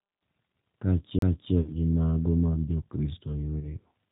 Kaachiel gi mago mag jokristo iwero,